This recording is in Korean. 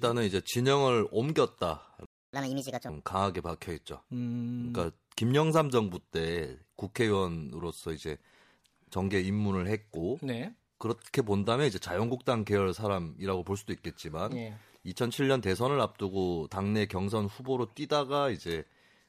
일단은 이제 진영을 옮겼다라는 이미지가 좀 강하게 박혀 있죠. 음... 그러니까 김영삼 정부 때 국회의원으로서 이제 정계 입문을 했고 네. 그렇게 본다면 이제 자유한국당 계열 사람이라고 볼 수도 있겠지만 네. 2007년 대선을 앞두고 당내 경선 후보로 뛰다가 이제